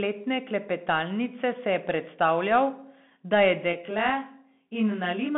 spletne klepetalnice se je predstavljal, da je dekle in na